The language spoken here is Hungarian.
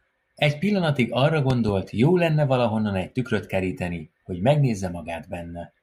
Egy pillanatig arra gondolt, jó lenne valahonnan egy tükröt keríteni, hogy megnézze magát benne.